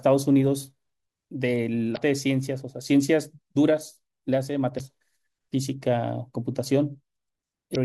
Estados Unidos de la parte de ciencias, o sea, ciencias duras, le hace matemáticas, física, computación